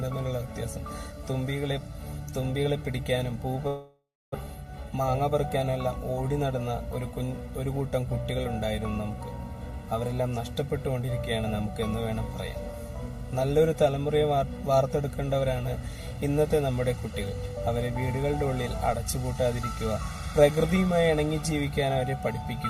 തമ്മിലുള്ള വ്യത്യാസം തുമ്പികളെ തുമ്പികളെ പിടിക്കാനും പൂ മാങ്ങ പറിക്കാനെല്ലാം ഓടി നടന്ന ഒരു കുഞ്ഞ് ഒരു കൂട്ടം കുട്ടികൾ ഉണ്ടായിരുന്നു നമുക്ക് അവരെല്ലാം നഷ്ടപ്പെട്ടുകൊണ്ടിരിക്കുകയാണ് നമുക്ക് എന്ന് വേണം പറയാൻ നല്ലൊരു തലമുറയെ വാർത്തെടുക്കേണ്ടവരാണ് ഇന്നത്തെ നമ്മുടെ കുട്ടികൾ അവരെ വീടുകളുടെ ഉള്ളിൽ അടച്ചുപൂട്ടാതിരിക്കുക പ്രകൃതിയുമായി ഇണങ്ങി ജീവിക്കാൻ അവരെ പഠിപ്പിക്കുക